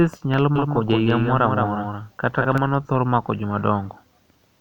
cysts nyalo mako jahiga moramora, katakamano othoro mako jomadongo.